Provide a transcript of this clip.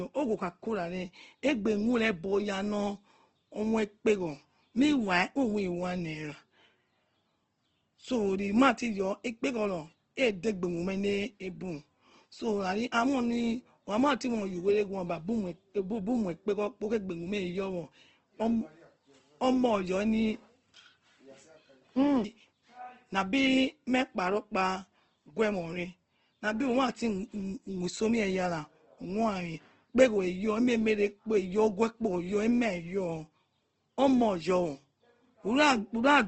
ogho kha kura re aigbr khure boroya la moi ekpeghoro meanwhile univi one naira. So emati yo ikpeghoro aidegbe khueme lebu so amoi wati ye uwele ghua ebumoi kpeghoro kpo ebe khueme oyowo omoyomi labi ure kpa rokpa ghu more labi umati khu ' isomi eyara ukhuamin oghue yo, eureme rekpo, ekpeghoro yo, omo yowo ura! Ura